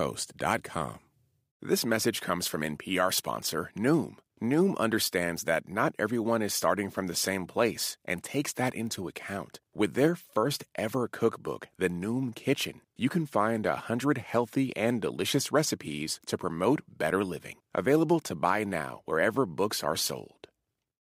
Bluehost.com. This message comes from NPR sponsor Noom. Noom understands that not everyone is starting from the same place and takes that into account. With their first ever cookbook, The Noom Kitchen, you can find a hundred healthy and delicious recipes to promote better living. Available to buy now wherever books are sold.